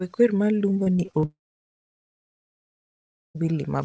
wek wer ma lubo-ni nywalli